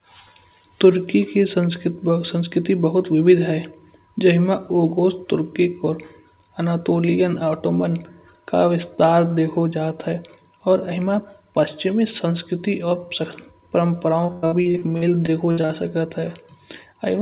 टर्की के संस्कृत व संस्कृति बहुत विविध है। जहाँ ओकोश टर्की को अनातोलियान ओटोमन का विस्तार देखो जाता है। और अहिमा पश्चिमे संस्क्रति और परंपराओं का भी एक मेल देखो जा सकता है। अहिमा